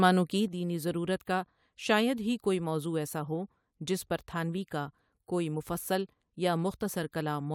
کی دینی ضرورت کا شاید ہی کوئی موضوع ایسا ہو جس پر تھانوی کا کوئی مفصل یا مختصر کلام